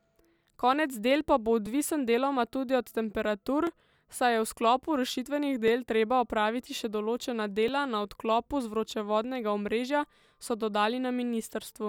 Konec del pa bo odvisen deloma tudi od temperatur, saj je v sklopu rušitvenih del treba opraviti še določena dela na odklopu z vročevodnega omrežja, so dodali na ministrstvu.